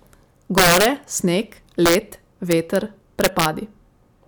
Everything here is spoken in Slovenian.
Gore, sneg, led, veter, prepadi ...